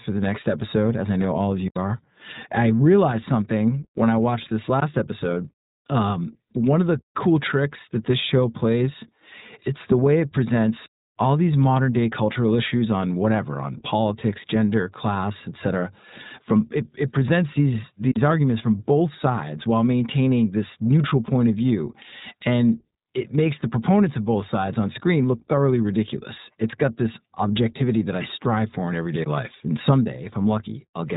for the next episode, as I know all of you are. I realized something when I watched this last episode. Um, one of the cool tricks that this show plays, it's the way it presents all these modern day cultural issues on whatever, on politics, gender, class, etc. From it, it presents these these arguments from both sides while maintaining this neutral point of view. And it makes the proponents of both sides on screen look thoroughly ridiculous. It's got this objectivity that I strive for in everyday life. And someday, if I'm lucky, I'll get